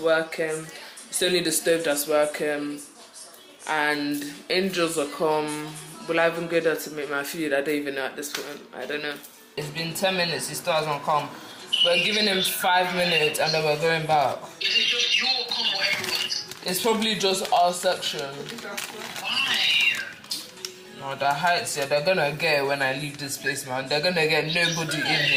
working, it's only the stove that's working. And angels will come. Will I even go there to make my food? I don't even know at this point. I don't know. It's been 10 minutes, he still hasn't come. We're giving him 5 minutes and then we're going back. Is it just your come or everyone? It's probably just our section. Oh, the heights, yeah, they're gonna get when I leave this place, man. They're gonna get nobody in